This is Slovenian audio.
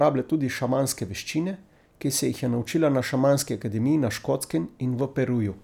uporablja tudi šamanske veščine, ki se jih je naučila na šamanski akademiji na Škotskem in v Peruju.